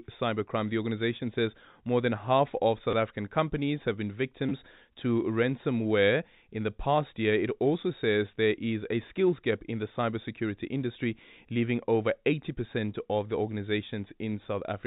cybercrime. The organization says more than half of South African companies have been victims to ransomware in the past year. It also says there is a skills gap in the cybersecurity industry, leaving over 80% of the organizations in South